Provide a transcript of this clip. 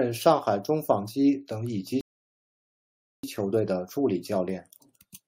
任上海中纺机等乙级球队的助理教练。